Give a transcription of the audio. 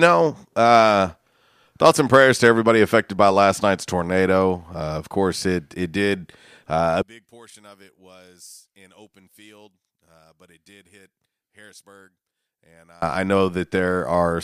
know uh, thoughts and prayers to everybody affected by last night's tornado. Uh, of course, it it did uh, a big portion of it was in open field, uh, but it did hit Harrisburg, and I know that there are